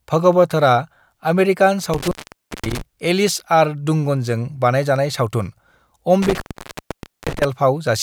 भगवथरआ American Alice आर डुंगनजों बानायजानाय सावथुन फाव